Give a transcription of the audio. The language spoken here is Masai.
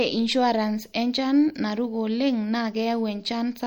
insurance e chan naruko oleng naa keyau enchan